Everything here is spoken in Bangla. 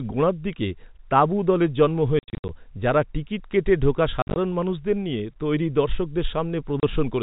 গোড়ার দিকে 'তাঁবু' দলের জন্ম হয়েছিল, যারা টিকিট কেটে ঢোকা সাধারণ মানুষদের নিয়ে তৈরি দর্শকদের সামনে প্রদর্শন